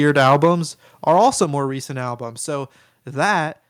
tiered albums are also more recent albums. So that